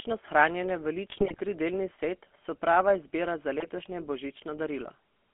shranjene v lični tridelni set so prava izbira za letošnje božično darilo.